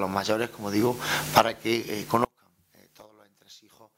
los mayores, como digo, para que eh, conozcan eh, todos los entresijos